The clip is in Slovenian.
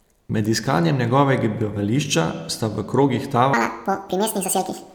Med iskanjem njegovega bivališča sta v krogih tavala po primestnih zaselkih.